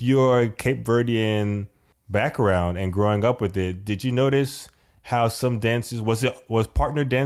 your Cape Verdean background and growing up with it, did you notice how some dances was it was partner